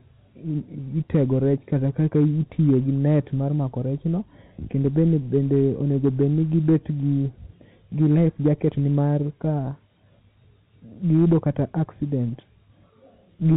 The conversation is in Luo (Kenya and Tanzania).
itego rech kata kaka itiyo gi net mar mako rechno. Kendo bende onego obed ni gibet life jacket ni mar ka giyudo kata accident